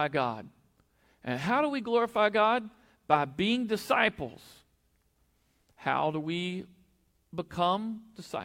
God. And how do we glorify God? By being disciples. How do we become